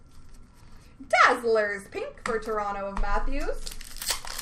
Dazzlers Pink for Toronto of Matthews.